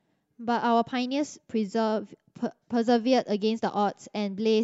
but our pioneers persevered against the odds and blazed